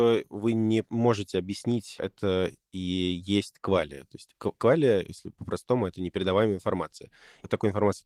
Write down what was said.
что вы не можете объяснить, это и есть квалия. То есть квалия, если по-простому, это непередаваемая информация. К такой информации